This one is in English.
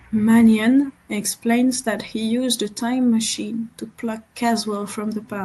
Manion explains that he used a time machine to pluck Caswell from the